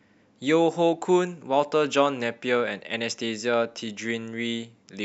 Yeo Hoe Koon Walter John Napier and Anastasia Tjendri